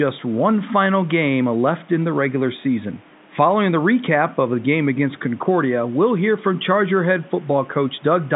just one final game left in the regular season. Following the recap of the game against Concordia, we'll hear from Charger head football coach Doug